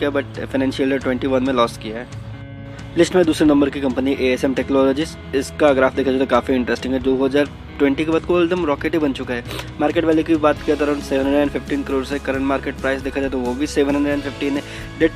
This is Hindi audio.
किया बट फाइनेंशियल ट्वेंटी 2021 में लॉस किया है लिस्ट में दूसरे नंबर की company A S M technologies इसका ग्राफ देखा जाए तो काफ़ी इंटरेस्टिंग है दो हज़ार ट्वेंटी के बाद को एकदम रॉकेट ही बन चुका है मार्केट वैल्यू की बात किया तो around seven hundred and fifteen crore से करंट मार्केट प्राइस देखा जाए तो वो भी सेवन हंड्रेड एंड फिफ्टीन है डेट